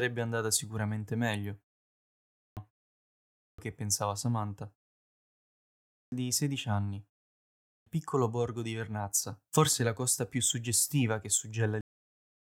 sarebbe andata sicuramente meglio, almeno è che pensava Samantha. di 16 anni, piccolo borgo di Vernazza, forse la costa più suggestiva che suggella il